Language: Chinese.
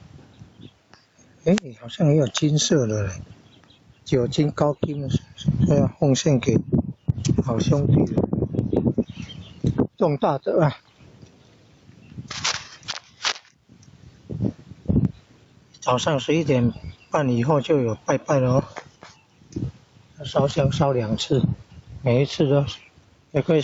哎，好像也有金色的，九金、高金，哎呀，奉献给好兄弟了，重大的啊！早上十一点半以后就有拜拜了哦，烧香烧两次，每一次都也可以